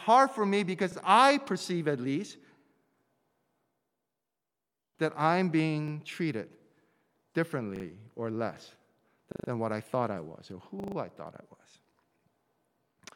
hard for me because I perceive, at least, that I'm being treated differently or less than what I thought I was or who I thought I was.